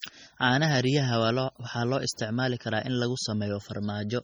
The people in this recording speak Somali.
Caanaha riyaha waxaa loo isticmaali karaa in lagu sameeyo farmaajo.